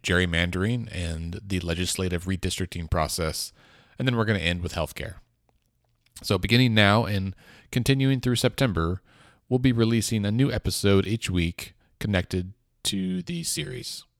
gerrymandering and the legislative redistricting process. And then we're going to end with healthcare. So, beginning now and continuing through September, we'll be releasing a new episode each week connected to the series